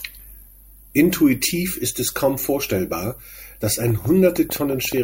Intuitiv ist es kaum vorstellbar, dass ein hunderte Tonnen schweres